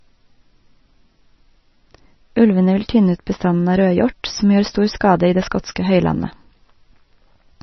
Ulvene vil tynne ut bestanden av rødhjort, som gjør stor skade i det skotske høylandet.